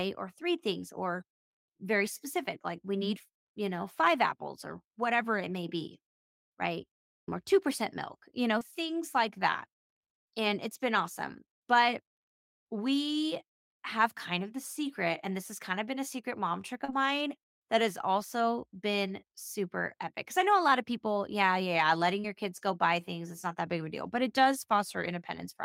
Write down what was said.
Or three things, or very specific, like we need, you know, five apples or whatever it may be, right? Or 2% milk, you know, things like that. And it's been awesome. But we have kind of the secret, and this has kind of been a secret mom trick of mine that has also been super epic. Because I know a lot of people, yeah, yeah, yeah, letting your kids go buy things, it's not that big of a deal, but it does foster independence for